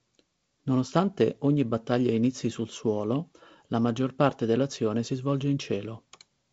Nonostante ogni battaglia inizi sul suolo, la maggior parte dell'azione si svolge in cielo.